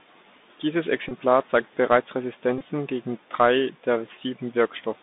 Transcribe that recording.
Dieses Exemplar zeigt bereits Resistenzen gegen drei der sieben Wirkstoffe.